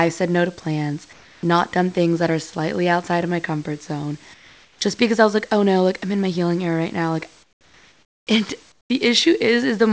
I've said no to plans, not done things that are slightly outside of my comfort zone, just because I was like, oh no, like I'm in my healing era right now. Like, and the issue is, is the